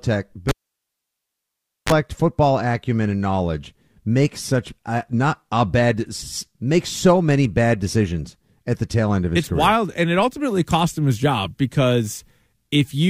Bill intellect, football acumen, and knowledge make such uh, not a bad make so many bad decisions at the tail end of his it's career? It's wild, and it ultimately cost him his job because if